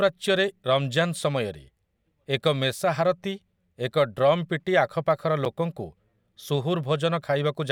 ମଧ୍ୟପ୍ରାଚ୍ୟରେ ରମ୍‌ଜାନ୍ ସମୟରେ, ଏକ ମେସାହାରତି ଏକ ଡ୍ରମ୍ ପିଟି ଆଖ ପାଖର ଲୋକଙ୍କୁ ସୁହୁର୍ ଭୋଜନ ଖାଇବାକୁ